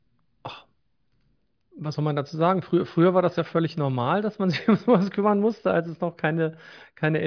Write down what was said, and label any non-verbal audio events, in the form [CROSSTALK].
was soll man dazu sagen? Früher, früher war das ja völlig normal, dass man [LAUGHS] sich um sowas kümmern musste, als es noch keine, keine